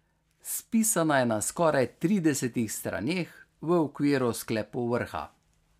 Spisana je na skoraj tridesetih straneh v okviru sklepov vrha.